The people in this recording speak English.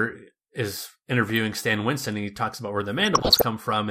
is interviewing Stan Winston and he talks about where the mandibles come from. And